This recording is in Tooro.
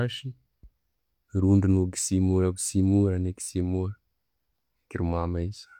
rundi no'gisimura busimura ne'kisimura kirimu amaazi.